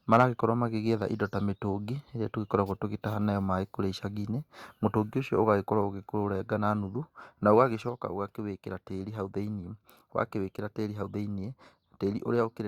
maragĩkorwo magĩgĩetha indo ta mĩtũngi, ĩrĩa tũgĩkoragwo tũgĩtaha nayo maaĩ kũrĩa icagi-inĩ, mũtũngi ũcio ũgagĩkorwo ũgĩkĩũrenga na nuthu, na ũgagĩcoka ũgakĩwĩkĩra tĩri hau thĩiniĩ. Wakĩwĩkĩra tĩri hau thĩiniĩ, tĩri ũrĩa ũkĩrĩ